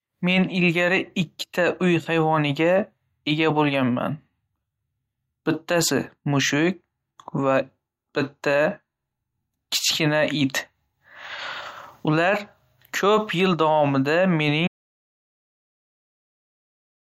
Men ilgari ikki ta uy hayvoniga ega bo'lganman. bitta mushuk va bitta kichkina it. Ular ko‘p yil davomida mening